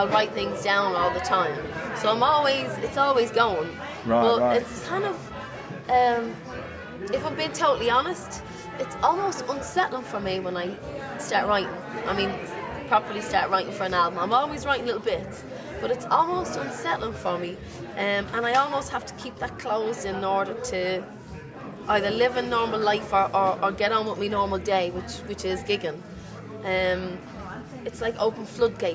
I'll write things down all the time. So I'm always, it's always going. Right, but right. it's kind of, um, if I'm being totally honest, it's almost unsettling for me when I start writing. I mean, properly start writing for an album. I'm always writing little bits, but it's almost unsettling for me, um, and I almost have to keep that closed in order to either live a normal life or, or, or get on with my normal day, which which is gigging um, it's like open floodgates,